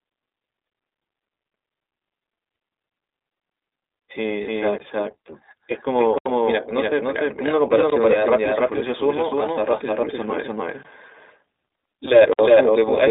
Sí, exacto. Es como, mira, no sé, mira, como una comparación ya de Rápidos y Furiosos uno hasta Rápidos y Furiosos nueve Claro, es como que